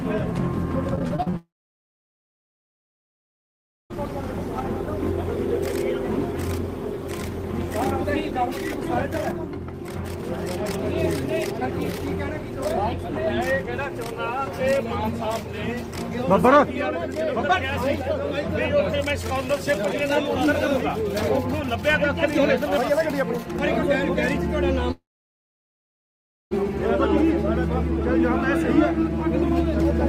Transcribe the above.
ਇਹ ਕਿਹੜਾ ਚੋਣਾ ਤੇ ਮਾਨ ਸਾਹਿਬ ਨੇ ਬੱਬਰ ਬੱਬਰ ਵੀ ਉੱਥੇ ਮੈਂ ਸਕਾਲਰਸ਼ਿਪ ਜਿਹੜਾ ਨੂੰ ਅੰਦਰ ਕਰੂੰਗਾ ਉਹਨੂੰ ਲੱਭਿਆ ਕਿ ਅੱਖਰ ਨਹੀਂ ਇੱਧਰ ਗੱਡੀ ਆਪਣੀ ਕੋਈ ਡੈਰੀ ਚ ਤੁਹਾਡਾ ਨਾਮ ਇਹ ਤਾਂ ਸਹੀ